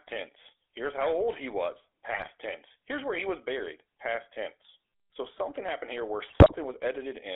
tense. Here's how old he was, past tense. Here's where he was buried, past tense. So something happened here where something was edited in.